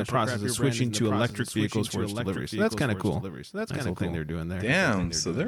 craft beer brand is in the process of switching to electric vehicles for its delivery. So that's kind of cool. Nice little thing they're doing